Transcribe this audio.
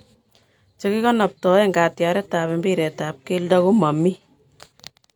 Chekikonobtoe katyaretab mpiretab Keldo komomi?